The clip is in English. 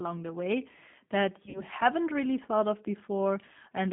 along the way that you haven't really thought of before and that